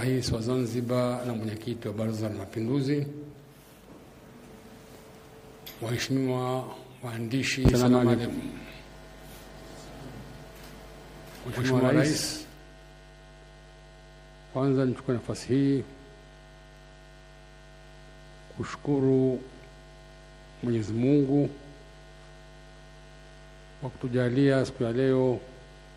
Rais wa Zanzibar na mwenyekiti wa Baraza la Mapinduzi, waheshimiwa waandishi, salamu alaykum. Mheshimiwa Rais, kwanza nichukue nafasi hii kushukuru Mwenyezi Mungu kwa kutujalia siku ya leo